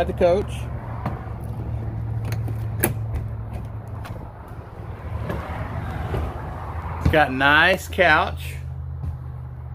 the coach. It's got a nice couch.